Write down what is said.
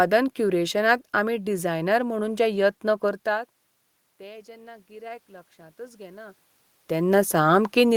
क्युरेशनांत आमी डिझायनर म्हणून जे यत्न करतात ते जेन्ना गिरायक लक्षांतच घेना तेन्ना सामकी